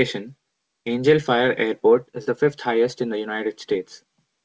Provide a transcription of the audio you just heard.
elevation, Angel Fire Airport is the fifth highest in the United States.